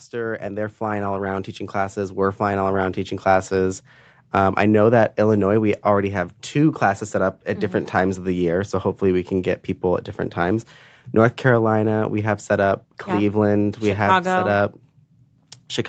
roster, and they're flying all around teaching classes. We're flying all around teaching classes. Um, I know that Illinois, we already have two classes set up at mm-hmm. different times of the year, so hopefully we can get people at different times. North Carolina, we have set up. Cleveland, yeah. we have set up. Chicago,